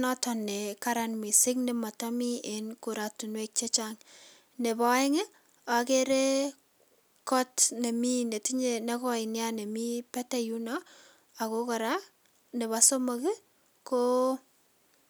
noton nekaran mising nemotomii en korotinwek chechang, neboo oeng okeree koot nemii netinye nekoi neaa nemii batai yunoo ak ko koraa neboo somok ko